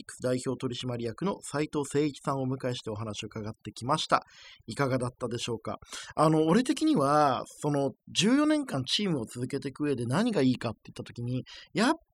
ィックス代表取締役の斉藤誠一さんをお迎えしてお話を伺ってきましたいかがだったでしょうかあの俺的にはその14年間チームを続けていく上で何がいいかって言った時にやっ